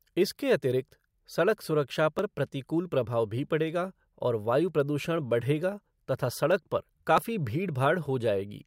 इसके अतिरिक्त, सड़क सुरक्षा पर प्रतिकूल प्रभाव भी पड़ेगा और वायु प्रदूषण बढेगा तथा सड़क पर काफी भीड़भाड़ हो जाएगी।